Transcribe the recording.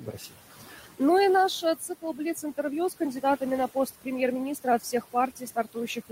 России. Ну и наш э, цикл «Блиц-интервью» с кандидатами на пост премьер-министра от всех партий, стартующих